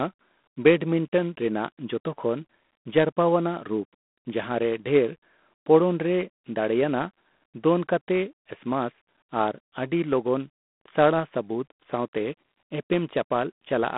badminton ᱨᱮᱱᱟᱜ ᱡᱚᱛᱚ ᱠᱷᱚᱱ ᱡᱟᱨᱯᱟᱣᱟᱱᱟᱜ ᱨᱩᱯ, ᱡᱟᱦᱟᱸᱨᱮ ᱰᱷᱮᱨ ᱯᱚᱲᱚᱱᱨᱮ ᱫᱟᱲᱮᱭᱟᱱᱟᱜ ᱫᱚᱱ ᱠᱟᱛᱮ ᱥᱢᱟᱥ ᱟᱨ ᱟᱹᱰᱤ ᱞᱚᱜᱚᱱ ᱥᱟᱲᱟ ᱥᱟᱹᱵᱩᱫᱽ ᱥᱟᱣᱛᱮ ᱮᱯᱮᱢᱼᱪᱟᱯᱟᱞ ᱪᱟᱞᱟᱜᱼᱟ